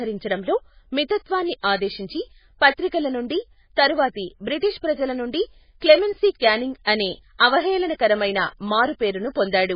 వ్యవహరించడంలో మితత్వాన్ని ఆదేశించి, పత్రికల నుండి, తరువాతి బ్రిటిష్ ప్రజల నుండి 'క్లెమెన్సీ క్యానింగ్' అనే అవహేళనకరమైన మారుపేరును పొందాడు.